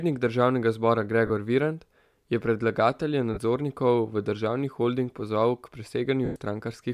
državnega zbora Gregor Virant je predlagatelje nadzornikov v državni holding pozval k preseganju strankarskih